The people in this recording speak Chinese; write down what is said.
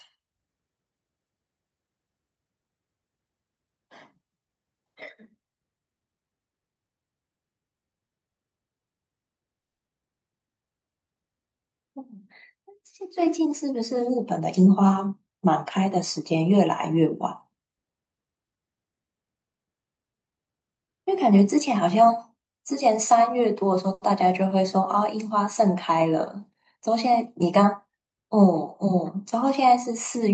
嗯是最近是不是日本的樱花满开的时间越来越晚？因为感觉之前好像之前三月多的时候，大家就会说啊，樱花盛开了。之后现在你刚，嗯嗯，之后现在是四